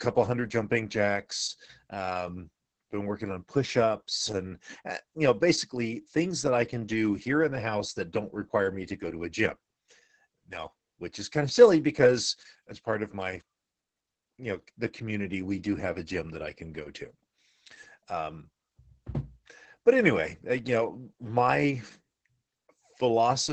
couple hundred jumping jacks. Um, been working on push-ups and eh, you know basically things that I can do here in the house that don't require me to go to a gym. Now, which is kind of silly because as part of my you know the community we do have a gym that I can go to. Um, but anyway, eh, you know, my philosophy